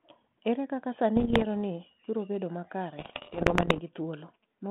Ere kaka sani yiero ni biro bedo makare kendo ma nigi thuolo?, ne